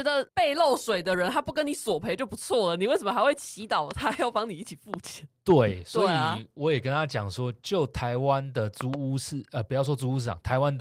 得被漏水的人他不跟你索赔就不错了，你为什么还会祈祷他要帮你一起付钱？对，所以我也跟他讲说，就台湾的租屋市，呃，不要说租屋场，台湾